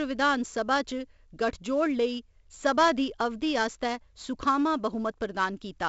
विधान सभा च गठ जोड़ लेई, सभा दी अवधि आस्तै सुखामां बहुमत प्रदान कीता।